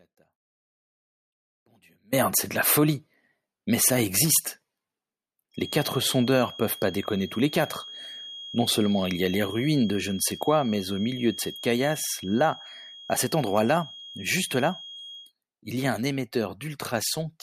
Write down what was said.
éclata. merde, c'est de la folie Mais ça existe Les quatre sondeurs peuvent pas déconner tous les quatre. Non seulement il y a les ruines de je ne sais quoi, mais au milieu de cette caillasse, là, à cet endroit-là, juste là, il y a un émetteur d'ultrasons